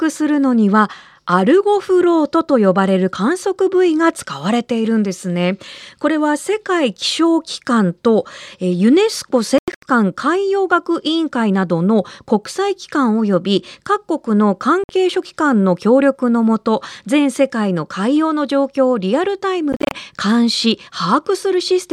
するのには、アルゴフロートと呼ばれる観測部位が使われているんですね。これは世界気象機関とユネスコ政府間海洋学委員会などの国際機関及び各国の関係諸機関の協力のもと全世界の海洋の状況をリアルタイムで監視把握するシス